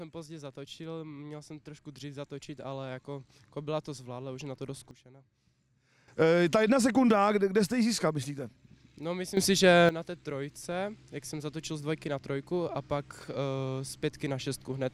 jsem pozdě zatočil, měl jsem trošku dřív zatočit, ale jako jako byla to zvládla, už na to dost zkušena. E, ta jedna sekunda, kde, kde jste ji získal, myslíte? No myslím si, že na té trojce, jak jsem zatočil z dvojky na trojku a pak uh, eh, z pětky na šestku hned